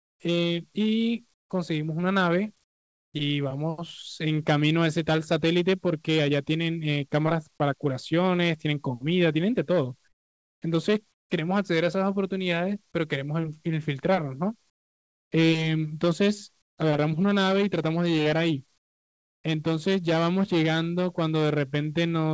Eh, y conseguimos una nave y vamos en camino a ese tal satélite porque allá tienen eh, cámaras para curaciones, tienen comida, tienen de todo. Entonces, queremos acceder a esas oportunidades, pero queremos in- infiltrarnos, ¿no? Eh, entonces, agarramos una nave y tratamos de llegar ahí Entonces ya vamos llegando cuando de repente